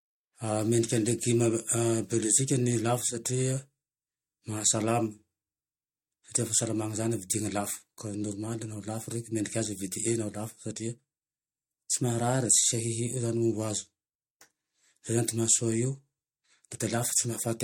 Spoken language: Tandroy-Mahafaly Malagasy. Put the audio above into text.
Mendrika ny legioma biôlôjika no lafo satria maha salama, satria fahasalamana zane vidiany lafo koa norimaly laha lafo reke, mendrik'azy e vidy e laha lafo satria tsy maharary tsy ahiahia ny ova azo. Zay zane ty mahasoa io na de lafo tsy maha faty